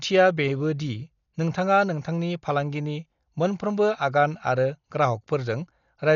ओंथिया बेबो दि नोंथाङा नोंथांनि फालांगिनि मोनफ्रोमबो आगान आरो ग्राहकफोरजों